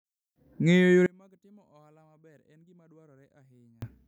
Ng'eyo yore mag timo ohala maber en gima dwarore ahinya.